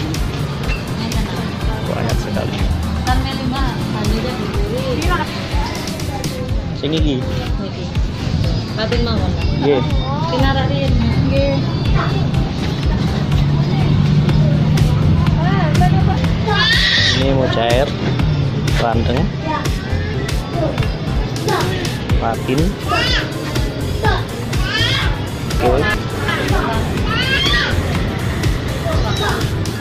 banyak sekali sini gih patin mau nggak? pinaratin ini iya. mau cair bandeng patin kol